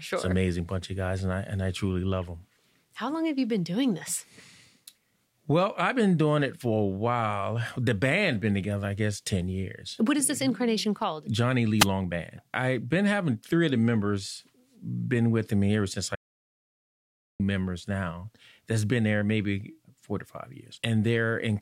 sure. It's amazing bunch of guys, and I and I truly love them. How long have you been doing this? Well, I've been doing it for a while. The band been together, I guess, 10 years. What is this incarnation called? Johnny Lee Long Band. I've been having three of the members been with me ever since I members now that's been there maybe four to five years, and they're